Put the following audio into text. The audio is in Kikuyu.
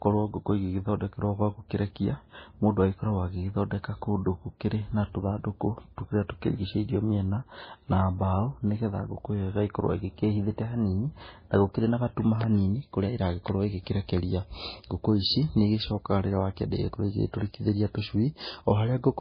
gũkorwo ngũkũ igĩgĩthondekerwo gwa gũkĩrekia, mũndũ agĩkoragwo agĩgĩthondeka kũndũ gũkĩrĩ na tũthandũkũ tũrĩa tũkĩrigicĩirio mĩena na mbaũ, nĩgetha ngũkũ ĩyo ĩgakorwo ĩgĩkĩhĩthite hanini na gũkĩrĩ na gatuma hanini, kũrĩa ĩragĩkorwo ĩgĩkĩrekeria. Ngũkũ ici, nĩ igĩcokaga rĩrĩa wakĩenda ĩgĩkorwo ĩgĩgĩtũrĩkithĩria tũcui, o harĩ ngũkũ